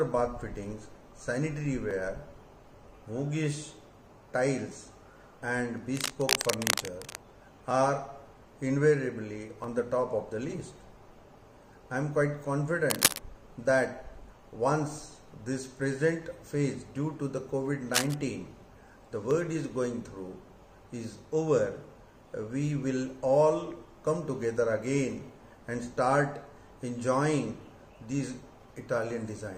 bath fittings, sanitary ware, Vogish tiles and bespoke furniture are invariably on the top of the list. I am quite confident that once this present phase due to the COVID-19 the world is going through is over we will all come together again and start enjoying these Italian designs.